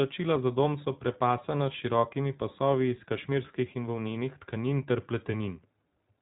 oblačila za dom so prepasana s širokimi pasovi iz kašmirskih in volnenih tkanin ter pletenin.